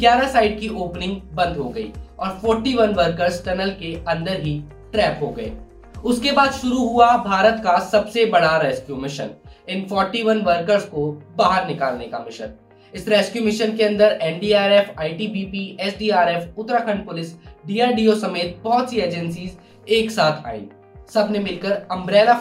Silkyara side की opening बंद हो गई और 41 वर्कर्स टनल के अंदर ही ट्रैप हो गए उसके बाद शुरू हुआ भारत का सबसे बड़ा रेस्क्यू मिशन इन 41 वर्कर्स को बाहर निकालने का मिशन इस रेस्क्यू मिशन के अंदर NDRF, ITBP, SDRF, Uttarakhand police DRDO समेत बहुत सी एजेंसीज एक साथ आई सब ने मिलकर अम्ब्रेला